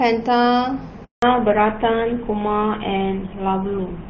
Paneer Navratan Korma and Ladoo